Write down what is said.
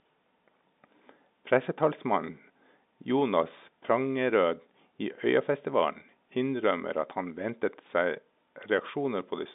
Pressetalsmann Jonas Prangerød i Øyafestivalen innrømmer at han ventet seg reaksjoner på det